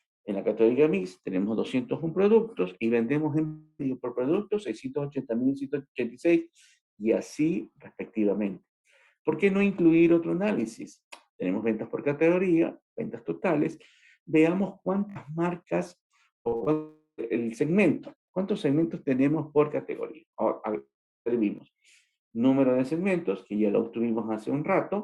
la categoría mix tenemos 201 productos y vendemos en promedio por producto 680.186 y así respectivamente. ¿Por qué no incluir otro análisis? Tenemos ventas por categoría, ventas totales. Veamos cuántas marcas o cuántos, eh, el segmento ¿Cuántos segmentos tenemos por categoría? O, a, servimos? Número de segmentos, que ya lo obtuvimos hace un rato.